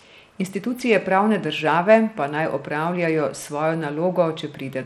Institucije pravne države pa naj opravljajo svojo nalogo, če pride